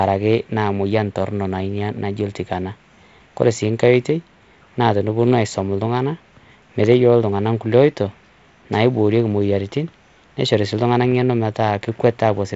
ngaraki naa moyian torrino naa inia naji ltikana, kore sii inkae oitoi naa teneponu aisum ltungana meteyiolo ltungana nkule oito naiboorieki moyiarritin neichori sii ltungana ing'eno metaa kekwet aapo